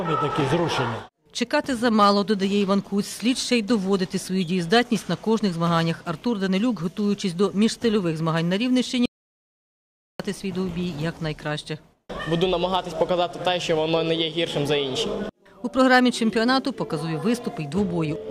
такі зрушення. Чекати замало, додає Іван Куць, слід ще й доводити свою дієздатність на кожних змаганнях. Артур Данилюк, готуючись до міжстильових змагань на Рівненщині, показати свій довбій як найкраще буду намагатись показати те, що воно не є гіршим за інші. У програмі чемпіонату показує виступи й двобою.